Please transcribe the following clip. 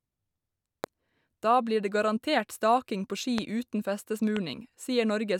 Da blir det garantert staking på ski uten festesmurning, sier Norges